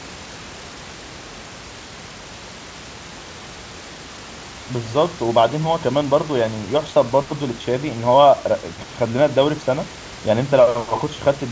بالظبط وبعدين هو كمان برضو يعني يحسب برضو لتشافي ان هو ر- خد لنا الدوري في سنه يعني انت لو ما كنتش خدت